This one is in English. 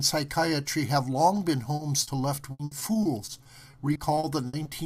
psychiatry have long been homes to left wing fools. Recall the